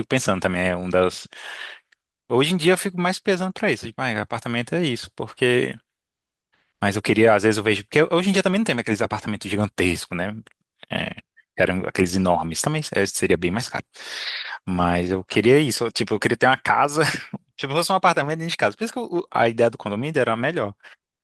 pensando também, é um das. Hoje em dia eu fico mais pesando pra isso, tipo, ah, apartamento é isso, porque. Mas eu queria, às vezes eu vejo, porque hoje em dia também não tem mais aqueles apartamentos gigantescos, né? É, eram aqueles enormes, também é, seria bem mais caro. Mas eu queria isso, eu, tipo, eu queria ter uma casa, tipo, fosse um apartamento dentro de casa. Por isso que o- a ideia do condomínio era a melhor,